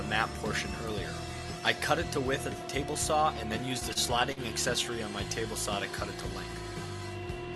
map portion earlier. I cut it to width at the table saw and then use the sliding accessory on my table saw to cut it to length.